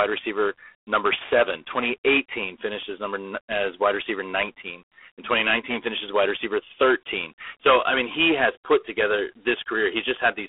wide receiver number seven. 2018, finished as number as wide receiver 19. In 2019, finishes wide receiver 13. So, I mean, he has put together this career. He's just had these